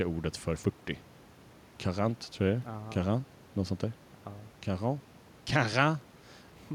ordet för 40. Karant, tror jag ah. Karant, något sånt där. Ah. Karant? Karant!